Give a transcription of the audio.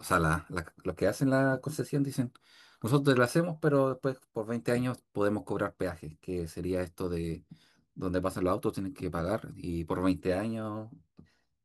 sea, la- la- los que hacen la concesión dicen, nosotros la hacemos, pero después por 20 años podemos cobrar peajes, que sería esto de donde pasan los autos, tienen que pagar y por 20 años